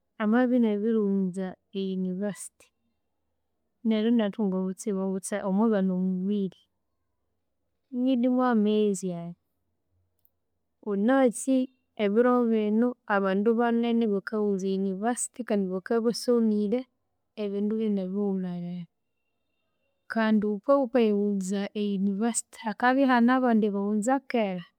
amabya enabiriwunza a University, neryo inathunga obutsibu butsa omwibana omubiri ingindimuha ameyezi aya, wunasi ebiro bino abandu banene bakawunza University kandi bakabya ebasomire ebindu byanabiwumerere, kandi wukabya wukayawunza University, akabya hane abandi abawunza kera,